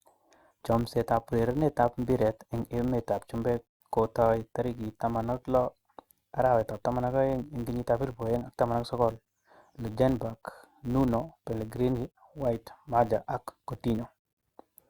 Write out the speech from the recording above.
Chomset ab urerenet ab mbiret eng emet ab chumbek kotaai tarikit 16.12.2019: Ljungberg, Nuno, Pellegrini, White, Maja, Coutinho